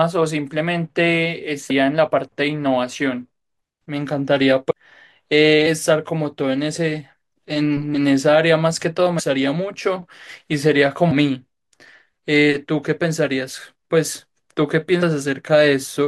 o simplemente estaría en la parte de innovación. Me encantaría eh, estar como todo en ese, en, en esa área más que todo, me gustaría mucho y sería como mí. Eh, ¿tú qué pensarías? Pues, ¿tú qué piensas acerca de eso?